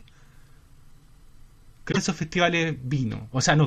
de esos festivales vino. O sea, no